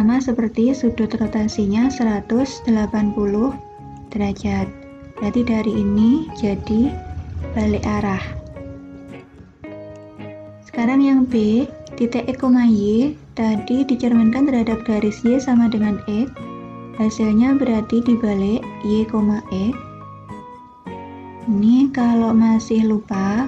seperti sudut rotasinya 180 derajat. Berarti dari ini jadi balik arah. Sekarang yang B, titik E, Y tadi dicerminkan terhadap garis Y sama dengan e Hasilnya berarti dibalik Y, e Ini kalau masih lupa,